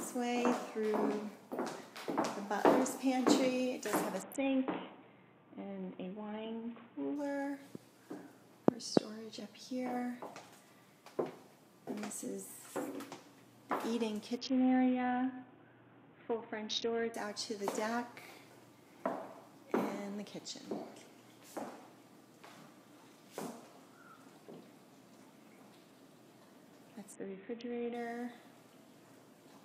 way through the butler's pantry. It does have a sink and a wine cooler for storage up here. And this is the eating kitchen area. Full French doors out to the deck and the kitchen. That's the refrigerator,